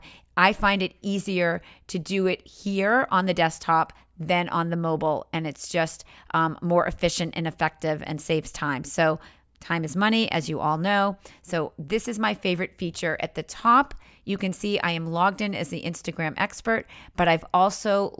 I find it easier to do it here on the desktop than on the mobile, and it's just um, more efficient and effective and saves time. So Time is money, as you all know. So, this is my favorite feature. At the top, you can see I am logged in as the Instagram expert, but I've also